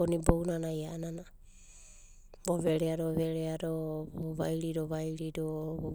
ibounanai vo verea do verea do o vovairi do, o